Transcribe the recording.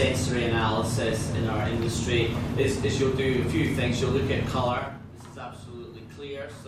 sensory analysis in our industry is, is you'll do a few things. You'll look at colour. This is absolutely clear,